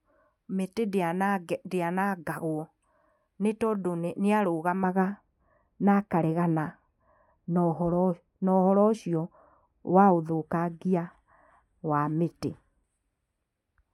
mĩtĩ ndĩanange, ndĩanangagwo nĩ tondũ nĩ arũgamaga na akaregana na ũhoro, na ũhoro ũcio wa ũthũkangia wa mĩtĩ.